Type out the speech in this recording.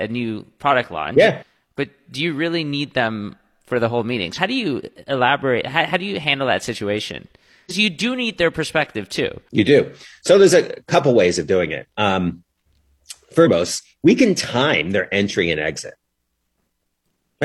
a new product launch yeah. but do you really need them for the whole meeting how do you elaborate how, how do you handle that situation because you do need their perspective too you do so there's a couple ways of doing it um, first foremost we can time their entry and exit